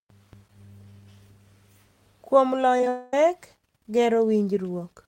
Kuom loyo pek, gero winjruok,